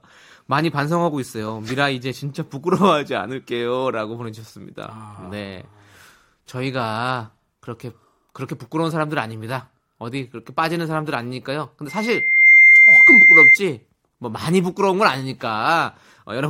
많이 반성하고 있어요. 미라 이제 진짜 부끄러워하지 않을게요라고 보내주셨습니다. 아... 네, 저희가 그렇게 그렇게 부끄러운 사람들 아닙니다. 어디 그렇게 빠지는 사람들 아니니까요. 근데 사실 조금 부끄럽지 뭐 많이 부끄러운 건 아니니까 어,